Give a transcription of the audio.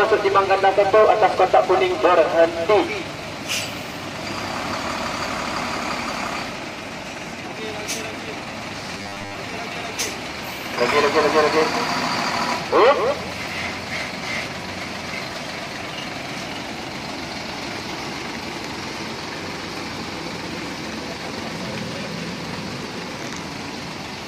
masuk timbang ganda kotor atas kotak kuning berhenti. Lagi, lagi, lagi, lagi. lagi.